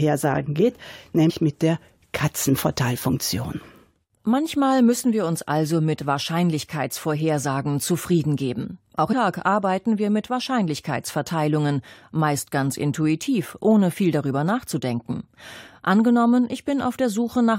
geht, nämlich mit der Katzenverteilfunktion. Manchmal müssen wir uns also mit Wahrscheinlichkeitsvorhersagen zufrieden geben. Auch Alltag arbeiten wir mit Wahrscheinlichkeitsverteilungen, meist ganz intuitiv, ohne viel darüber nachzudenken. Angenommen, ich bin auf der Suche nach